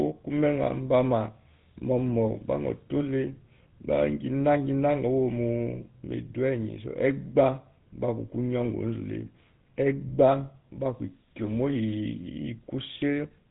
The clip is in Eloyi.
oko menyo ambama nyo tole nginana eegbah gba aku kyon nyo onzule egbah gba akuguomo iyi